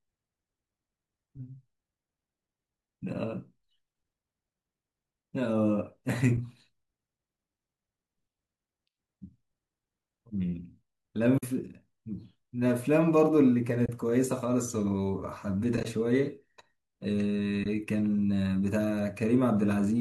اه اه مم. لا ف... الأفلام برضو اللي كانت كويسة خالص وحبيتها شوية آه، كان بتاع كريم عبد العزيز